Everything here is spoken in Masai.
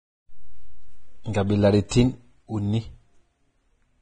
Nkabilaritin uni?